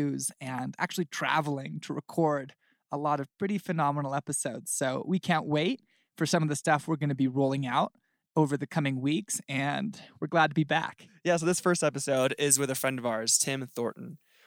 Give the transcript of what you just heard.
and actually traveling to record a lot of pretty phenomenal episodes. So we can't wait for some of the stuff we're going to be rolling out over the coming weeks. And we're glad to be back. Yeah, so this first episode is with a friend of ours, Tim Thornton.